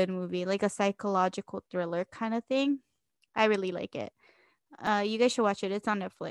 movie like a psychological thriller kind of thing i really like it uh you guys should watch it it's on netflix